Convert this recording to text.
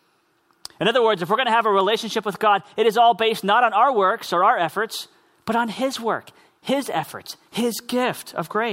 In other words, if we're going to have a relationship with God, it is all based not on our works or our efforts, but on His work, His efforts, His gift of